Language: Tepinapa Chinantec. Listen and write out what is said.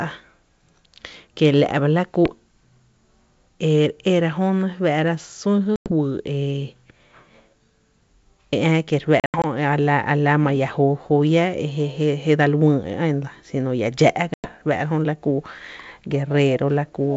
kiela’ ba la kú e re éra jönɇ e re jy sun jy fyy e ää kie re fⱥⱥ’ra jö a la jóó je dsel wÿÿ xinu iä dxáá’ ga la ku Guerrero la ku